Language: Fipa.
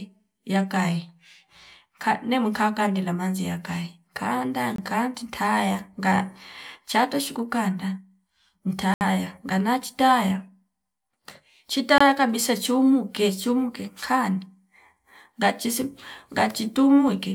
yakai, kaa nemwina kandela manzia kae kanda nkatitaya ngaa chato shiku kanda ntaya ngana chitaya chitaya kabisa chumu ke chumu ke kanda ngachisim ngachitumu eke